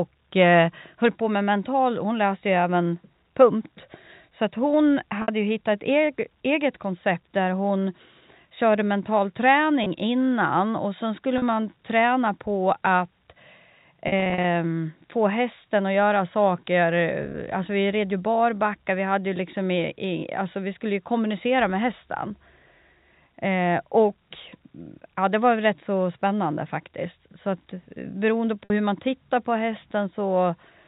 och eh, höll på med mental... Hon läste ju även Pumpt. Så att hon hade ju hittat ett eget koncept där hon körde mental träning innan och sen skulle man träna på att Eh, få hästen att göra saker. Alltså vi red ju barbacka, vi, hade ju liksom i, i, alltså vi skulle kommunicera med hästen. Eh, och Ja, det var rätt så spännande faktiskt. Så att beroende på hur man tittar på hästen så,